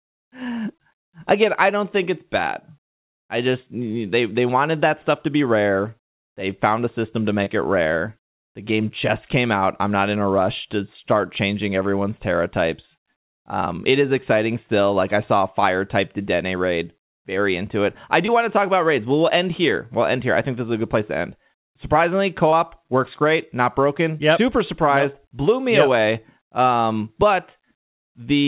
Again, I don't think it's bad. I just they they wanted that stuff to be rare. They found a system to make it rare. The game just came out. I'm not in a rush to start changing everyone's Tera types. Um, it is exciting still. Like I saw a fire type to Dene raid. Very into it. I do want to talk about raids. we'll end here. We'll end here. I think this is a good place to end. Surprisingly, co-op works great. Not broken. Yep. Super surprised. Yep. Blew me yep. away. Um, but